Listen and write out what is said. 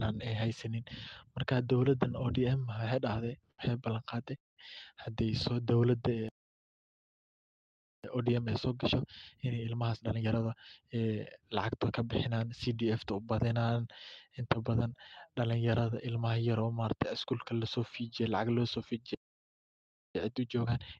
lacag haysanin, marka waxeey balan qaade hdaay soo galaan inaay lacagta kabixinayan,